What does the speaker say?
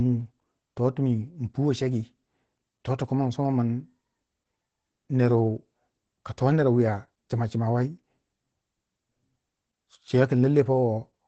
toti mwi in puwo cegiy, totu kuma insoma min ner kato ner wuya cima cima wai, cewei kin lallai powo